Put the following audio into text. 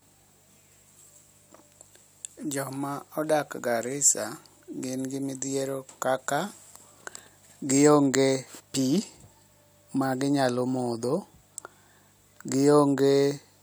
Joma odak Garisa gin gi midhiero kaka gionge pi maginyalo modho. Gionge